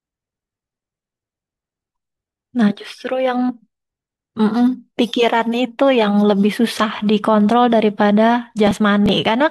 Nah, justru yang mm-mm, pikiran itu yang lebih susah dikontrol daripada jasmani. Karena